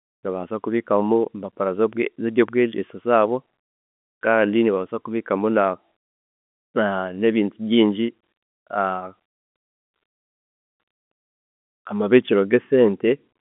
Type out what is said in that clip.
nibabaasa kubiikamu empapura ze- zebyobwegyese zaabo kandi nibabaasa kubiikamu ne- nebindi bintu bingi. amabiikiro gesente